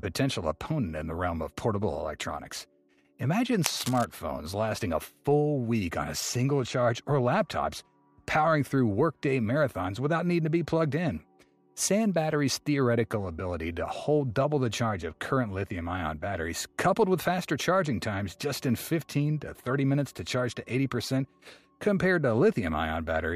potential opponent in the realm of portable electronics. Imagine smartphones lasting a full week on a single charge or laptops powering through workday marathons without needing to be plugged in. Sand batteries' theoretical ability to hold double the charge of current lithium-ion batteries, coupled with faster charging times just in 15 to 30 minutes to charge to 80% compared to lithium-ion batteries,